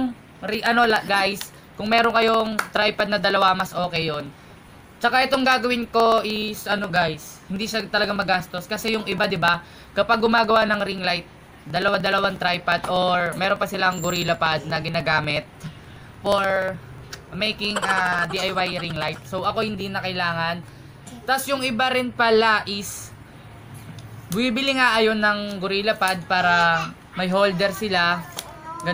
ano guys, kung meron kayong tripod na dalawa, mas okay yon Tsaka itong gagawin ko is ano guys, hindi siya talaga magastos kasi yung iba 'di ba, kapag gumagawa ng ring light, dalawa-dalawang tripod or meron pa silang gorilla pad na ginagamit for making a DIY ring light. So ako hindi na kailangan. Tapos yung iba rin pala is bibili nga ayon ng gorilla pad para may holder sila.